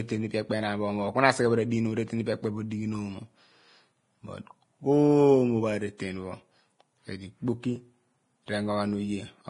reten phipe ephe bo omogh pho ku na asighi bo ra dighinun reten pho ipe ekpe bo odighinum mo but oomo pho areten pho ku edi ikpokri regno ghan oye